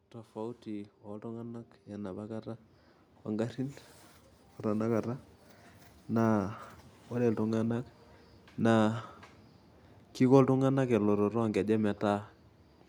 tofauti oo tunganak enapakata oo ngarin otanakata, naa kiko iltunganak eloloto oo nkejek metaa